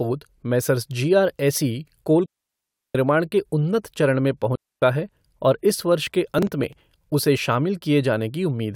पोत Messrs G R S E, Kolkata निर्माण की उन्नत चरण में पहुँच चुका है और इस वर्ष के अंत में उसे शामिल किए जाने की उम्मीद